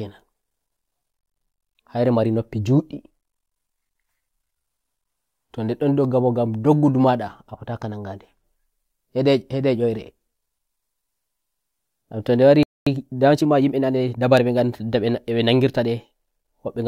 nanhaire mari noppi juddi to nde don dogga bo gam doggudu a fotaka nanga nde hai dai e oyiregam tonde wari yawanci yimbe nane dabare e nbe nangirta dewobbe